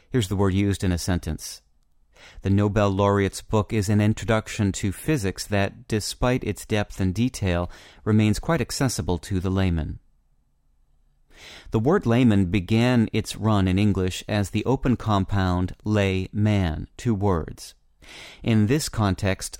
Here's the word used in a sentence. The Nobel laureate's book is an introduction to physics that, despite its depth and detail, remains quite accessible to the layman. The word layman began its run in English as the open compound lay man, two words. In this context,